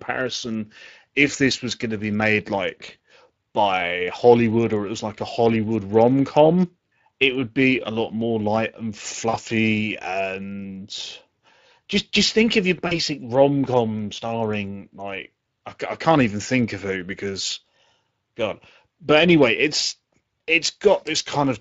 comparison, if this was going to be made like by Hollywood or it was like a Hollywood rom com, it would be a lot more light and fluffy and just just think of your basic rom com starring like I, I can't even think of who because God. But anyway, it's it's got this kind of